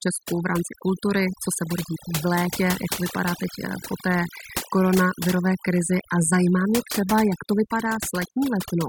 Česku v rámci kultury, co se bude dít v létě, jak to vypadá teď eh, po té koronavirové krizi a zajímá mě třeba, jak to vypadá s letní letnou